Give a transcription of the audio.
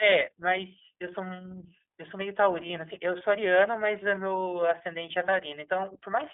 é, mas eu sou um- eu sou meio taurina, assim, eu sou ariana, mas é meu ascendente é taurino. Então, por mais